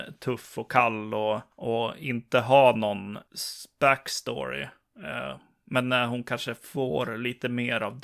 tuff och kall och, och inte ha någon backstory. Eh, men när hon kanske får lite mer av